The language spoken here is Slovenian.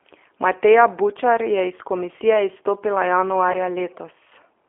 Mateja Bučar je iz komisije izstopila januarja letos.